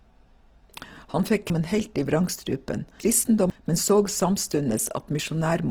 Han fekk kristendommen heilt i vrangstrupen, men såg samstundes at misjonærmora